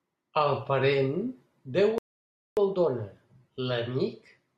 El parent, Déu el dóna; l'amic,